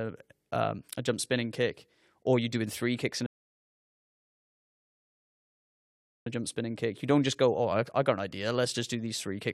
a um, a jump spinning kick or you're doing three kicks and a jump spinning kick. You don't just go, oh, I, I got an idea. Let's just do these three kicks